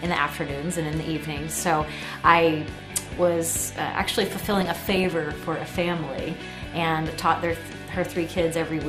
in the afternoons and in the evenings, so I was uh, actually fulfilling a favor for a family and taught their, her three kids every